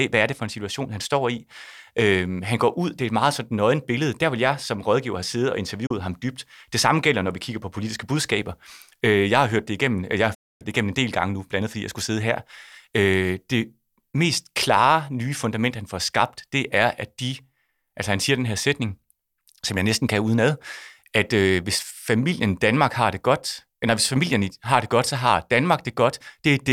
af, hvad er det for en situation, han står i. Øh, han går ud, det er et meget sådan nøgen billede. Der vil jeg som rådgiver have siddet og interviewet ham dybt. Det samme gælder, når vi kigger på politiske budskaber. Øh, jeg har hørt det igennem, jeg har hørt det igennem en del gange nu, blandt andet fordi jeg skulle sidde her. Øh, det mest klare nye fundament, han får skabt, det er, at de, altså han siger den her sætning, som jeg næsten kan udenad, at øh, hvis familien Danmark har det godt, eller hvis familien har det godt, så har Danmark det godt. Det er